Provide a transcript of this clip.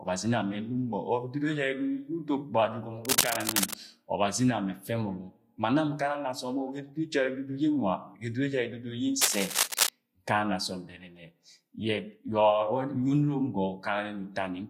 ọbazi ina mẹ ẹnung mọ ẹdudu ẹjara ẹdudu yu uda ukpuga jẹ ugọmọ uru ukana ni ọbazi ina mẹ ẹfẹ mọ ọbọk ma nam nkana ni asọm o ẹdudu ẹjare ẹdudu yi nwa, ge ẹdudu ẹjarẹ ẹdudu yẹ nsẹ nkana ni asọm dẹnẹnẹ, yet wọ onurom gwo ukana nini uta ni